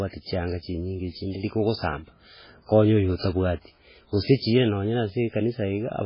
chianga chinyinge echinde, rika ogosamba, konya oyo tabwati, gose chiire nonye na ase ekanisa iga